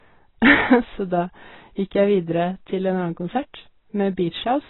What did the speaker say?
Så da gikk jeg videre til en annen konsert med Beach House.